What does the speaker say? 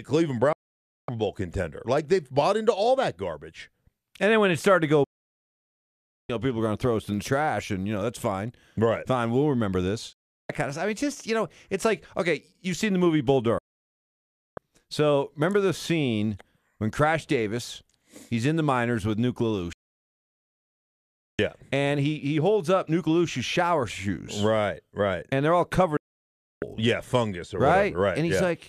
Cleveland Browns Bowl contender. Like they've bought into all that garbage. And then when it started to go know, people are going to throw us in the trash, and you know that's fine, right? Fine, we'll remember this, that kind of stuff." I mean, just you know, it's like, okay, you've seen the movie Bull Durham, So remember the scene when Crash Davis, he's in the minors with Nuke LaLoosh. Yeah, and he he holds up Nuke LaLoosh's shower shoes. Right, right. And they're all covered mold. Yeah, fungus or right, whatever. right. And he's yeah. like,